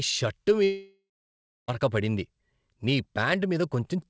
shirt మీద మరక పడింది, నీ ప్యాంటు మీద కొంచెం